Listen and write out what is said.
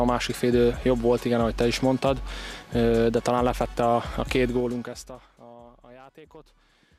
a másik félidő jobb volt, igen, ahogy te is mondtad, de talán lefette a, a két gólunk ezt a, a, a játékot.